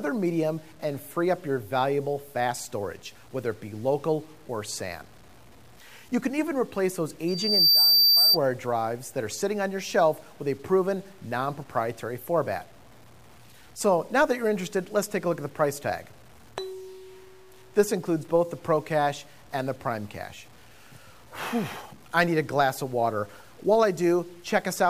medium and free up your valuable fast storage, whether it be local or SAN. You can even replace those aging and dying FireWire drives that are sitting on your shelf with a proven non proprietary format. So now that you're interested, let's take a look at the price tag. This includes both the Pro Cache and the Prime Cache. Whew, I need a glass of water. While I do, check us